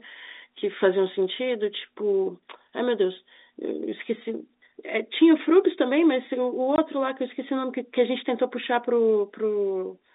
que faziam sentido, tipo, ai meu Deus, eu esqueci, É, tinha o Frubis também, mas o, o outro lá que eu esqueci o nome, que, que a gente tentou puxar pro, pro,